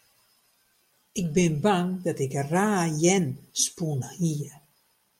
Ik bin bang dat it raar jern spûn hie.